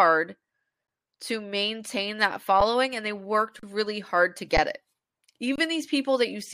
hard to maintain that following and they worked really hard to get it. Even these people that you see